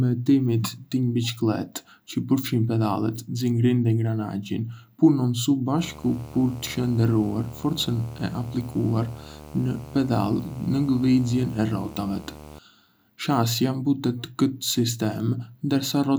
transmetimit të një biçiklete, që përfshin pedalet, zinxhirin dhe ingranazhin, punon së bashku për të shndërruar forcën e aplikuar në pedale në lëvizjen e rrotave. Shasia mbështet këtë sistem, ndërsa